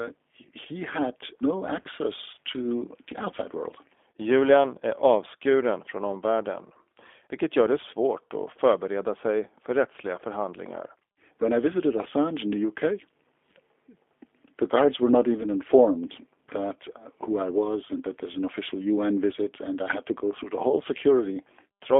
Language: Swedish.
he had no access to the outside world. Julian är avskuren från omvärlden vilket gör det svårt att förbereda sig för rättsliga förhandlingar. When I visited Assange in the UK, the guards were not even informed that who I was and that there's an official UN visit and I had to go through the whole security. Trots